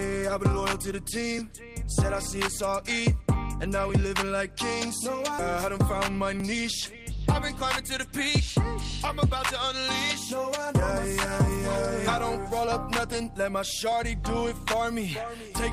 I've been loyal to the team. Said I see us all eat. And now we living like kings. No, I yeah. I done found my niche. I've been climbing to the peak. I'm about to unleash. No, I know. I don't roll up nothing, let my shorty do it for me. Take